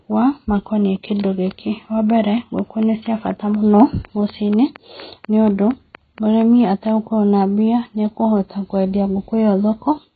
makoniĩ Kĩndũ gĩkĩ, wa mbere, ngũkũ nĩ cia bata mũno mũciĩ-inĩ nĩ ũndũ, mũrĩmi atagũkorwo na mbia nĩ ekũhota kwendia ngũkũ ĩyo thoko,